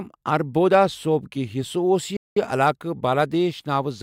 اَربودا صوبکہِ حِصٕہ اوس یہِ علاقہٕ بالادیش ناوٕ